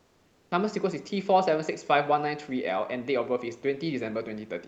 number sequence is T four seven six five one nine three L and date of birth is twenty December twenty thirteen